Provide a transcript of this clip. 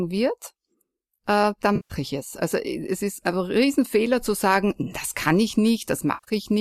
wird, äh, dann mache ich es. Also äh, es ist ein Riesenfehler zu sagen, das kann ich nicht, das mache ich